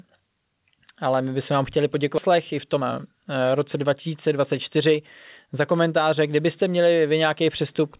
Ale my bychom vám chtěli poděkovat poslech i v tom eh, roce 2024 za komentáře. Kdybyste měli vy nějaký přestup,